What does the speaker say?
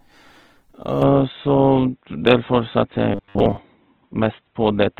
Så t derfor satser jeg på mest på dette.